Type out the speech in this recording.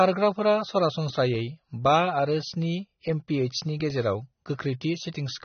खारग्राफोरा सरासनस्रायै 5 आरो 7 एमपिएचनि गेजेराव गोख्रैथि सेटिंग्सखौ